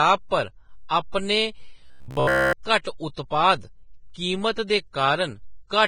पर अपने बड़ा घट्ट उत्पाद कीमत दे कारण